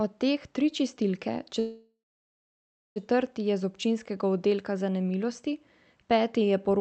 Od teh tri čistilke, četrti je z občinskega oddelka za nemilosti, peti je po